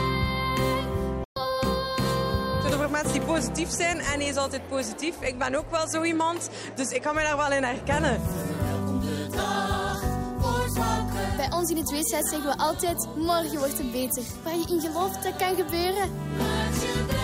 Zijn voor mensen die positief zijn en hij is altijd positief. Ik ben ook wel zo iemand, dus ik kan me daar wel in herkennen. Bij ons in het weeshuis zeggen we altijd, morgen wordt het beter. Waar je in gelooft, dat kan gebeuren.